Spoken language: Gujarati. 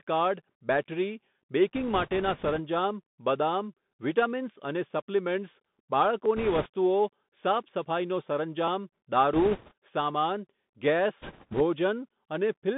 કાર્ડ, બૅટરી, બેકિંગ માટેના સરંજામ, બદામ, વિટામિન્સ અને સપ્લિમેન્ટ્સ, બાળકોની વસ્તુઓ, સાફ સફાઈનો સરંજામ, દારૂ, સામાન, ગેસ, ભોજન અને ફિલ્મ